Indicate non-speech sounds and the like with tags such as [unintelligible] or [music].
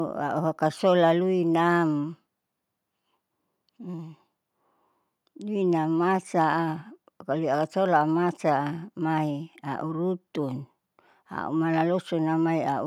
auhoakasola luinnam nina masa'a [unintelligible] akasola aumasa'a aumai aurutun, aumalaloson namai